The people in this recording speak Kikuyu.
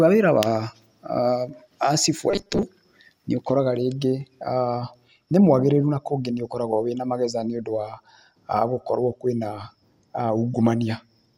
wa wĩra wa a cibũ aitũ nĩ ũkoraga rĩngĩ nĩ mwagĩrĩru na kũngĩ nĩũkoragwo wĩna mageca nĩũndũ wa gũkorwo kwĩna ungumania.